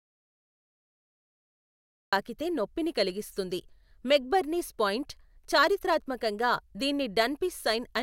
తాకితే నొప్పిని కలిగిస్తుంది, మెక్బర్నీస్ పాయింట్, చారిత్రాత్మకంగా దీన్ని డన్ఫీస్ సైన్